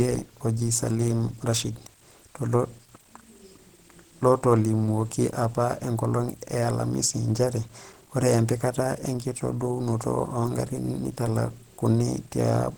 ojii Salim Rashid lotolimuoki apa enkolong e alamisi, njere ore empikata we nkitadounoto oogarin neitalakuni